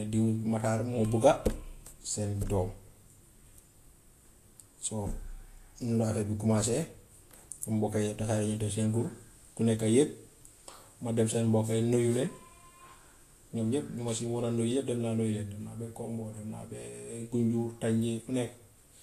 diw matar moo bugga seen doom. So noonu la afeer bi commencer mbokka yi tasaare ñoom tam seen guru ku nekka yëg, ma dem seen mbokka yi nuyu leen ñoom ñëpp ñi ma si mën a nuyu yëpp dem naa nuyu leen, dem naa ba kombo, dem naa ba gunjur, tandié fu nekk.